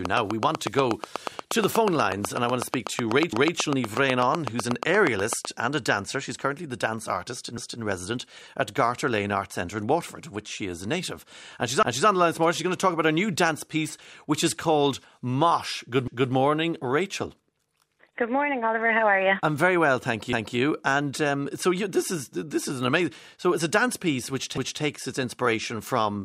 Now, we want to go to the phone lines, and I want to speak to Rachel Ní Bhraonáin, who's an aerialist and a dancer. She's currently the dance artist in resident at Garter Lane Art Centre in Waterford, which she is a native. And she's on the line this morning. She's going to talk about her new dance piece, which is called Mosh. Good morning, Rachel. Good morning, Oliver. How are you? I'm very well, thank you. And um, so you, this is this is an amazing. So it's a dance piece which takes its inspiration from